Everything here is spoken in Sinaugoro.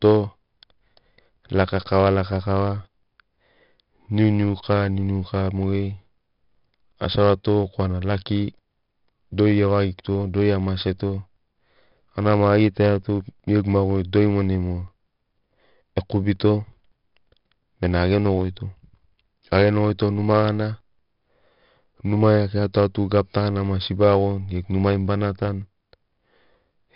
laka kava laka kava, niuniu kava niuniu kava mogeri asi aurato korana laki dori gevagiguto dori amaseto auna maki agitaiani tu gegu maguri dori monai mogo ekubito ena agenogoito. Agenogoito numa gana numai akirato au tu gabu ta gana maki asi baiagoni gegu numai mogo bana